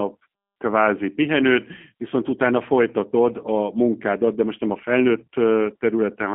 nap kvázi pihenőd, viszont utána folytatod a munkádat, de most nem a felnőtt területen,